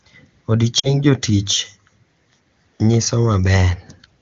Odiechieng jotich nyiso maber.